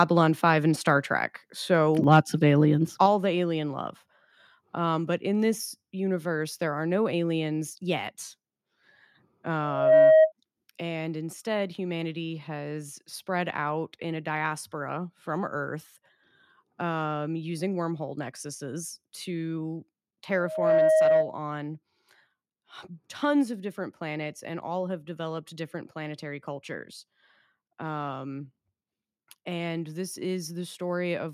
babylon 5 and star trek so lots of aliens all the alien love um, but in this universe there are no aliens yet um, and instead humanity has spread out in a diaspora from earth um, using wormhole nexuses to terraform and settle on tons of different planets and all have developed different planetary cultures. Um, and this is the story of